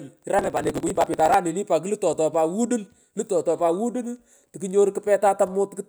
iranganyi pat nenokunyi pat kpetoy aranini pat klutotoy pat wuduri klutoy pat wudun uuh tokunyoru ketata muut tokuteno